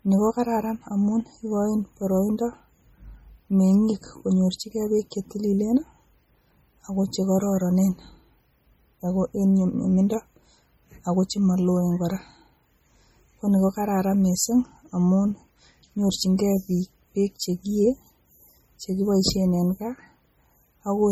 Ni ko kararanindoo amun ikochi boroindoo mengiik konyorchigei beek che tilileen. Ako chekororonen ako en nyumyumindo ako chemoloen kora. Inoni ko kararan missing amun nyorchingei biik berk chekiyee, chekiboishien en gaa akot